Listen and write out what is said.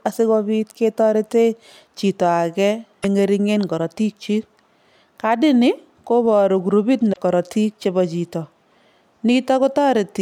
asi kobit ketorete chito age ngeri'ngen korotikyik, kadini koboru krupit korotik chebo chito, nitok kotoreti